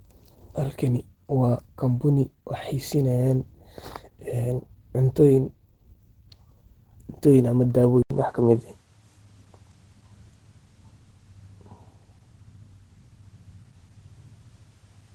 Halkani waa Company wax hayeysinayan cuntuyin ama dawoyin wax ka mid ah.